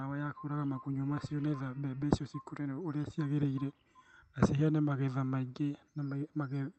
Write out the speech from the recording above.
ndawa yakũraga magunyũ macio, nĩgetha mbembe icio cikũre ũrĩa ciagĩrĩire, na ciheane magetha maingĩ na